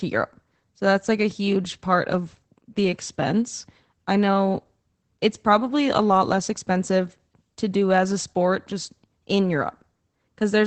Europe. So that's like a huge part of the expense. I know it's probably a lot less expensive to do as a sport just in Europe because there's